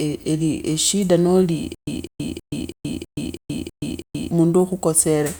eshida noli mundu